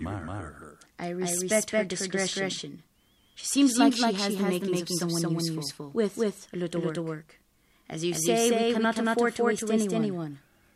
you admire her. I respect her discretion. She seems like she has the makings of someone useful, with a little work. As you say, we cannot afford to waste anyone.